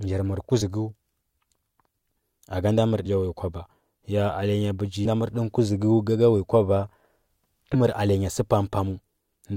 njir mɚr ku ȝugu aga nda mɚr ja uya kwaba ya alenya tɚvi nja mɚr dɚn kuɚugu ga ga uya kwa kɚl mɚr alenya sɚ pam pamu